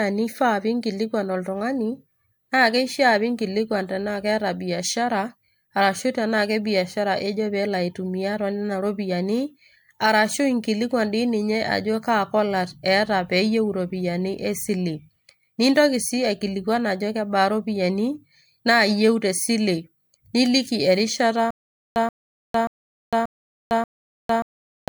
nifaa pinkilikwan oltung'ani, na keishaa pinkilikwan tenaa keeta biashara, ashu tenaa kebiashara ejo pelo aitumia tonena ropiyaiani, arashu inkilikwan di ninye ajo kaa kolat eeta peyieu iropiyiani esile. Nintoki si aikilikwan ajo kebaa iropiyiani, naayieu tesile. Niliki erishata